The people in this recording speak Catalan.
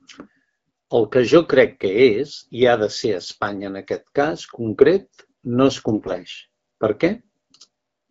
El que jo crec que és i ha de ser Espanya en aquest cas concret no es compleix, ¿per què?